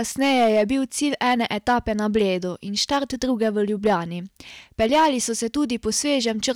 kasneje je bil cilj ene etape na Bledu in štart druge v Ljubljani, peljali so se tudi po svežem